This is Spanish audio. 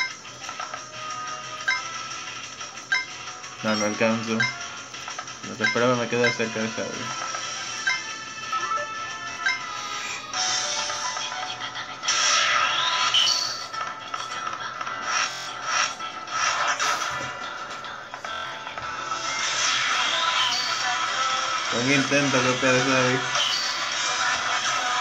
No, no alcanzo. No te esperaba, me quedé cerca de esa. Un intento que de saben.